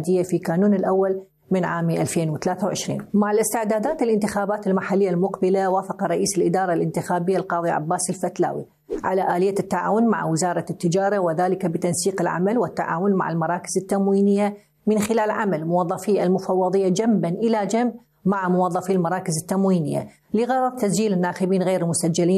في كانون الأول من عام 2023 مع الاستعدادات للانتخابات المحلية المقبلة وافق رئيس الإدارة الانتخابية القاضي عباس الفتلاوي على آلية التعاون مع وزارة التجارة وذلك بتنسيق العمل والتعاون مع المراكز التموينية من خلال عمل موظفي المفوضية جنبا إلى جنب مع موظفي المراكز التموينية لغرض تسجيل الناخبين غير المسجلين